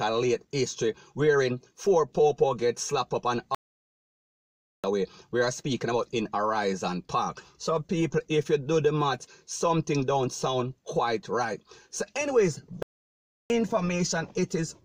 late history, wherein four Popo get slapped up and away. We are speaking about in Horizon Park. So people, if you do the math, something don't sound quite right. So anyways, information, it is is